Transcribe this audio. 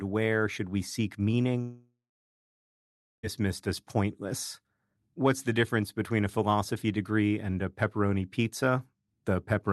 where should we seek meaning? dismissed as pointless. What's the difference between a philosophy degree and a pepperoni pizza? The pepperoni